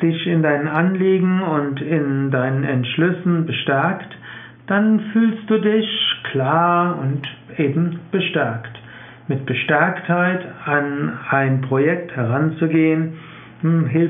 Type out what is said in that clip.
dich in deinen Anliegen und in deinen Entschlüssen bestärkt, dann fühlst du dich klar und eben bestärkt. Mit Bestärktheit an ein Projekt heranzugehen, hm, hilft